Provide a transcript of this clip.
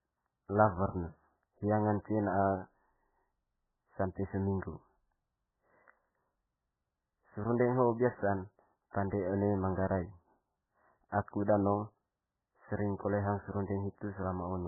lawer ne hia ngance na'a sampe seminggu. Serundeng ho biasa'n pande one manggarai, aku danong sering kole hang serundeng hitu selama one,